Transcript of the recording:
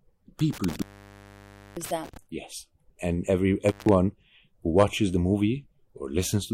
Yes. And every everyone who watches the movie or listens to